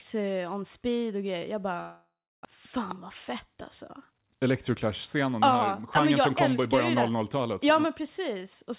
on Speed och grejer. Jag bara, fan vad fett alltså. Electroclash-scenen, ah, den här genren som kom i början av 00-talet. Ja, men precis. Och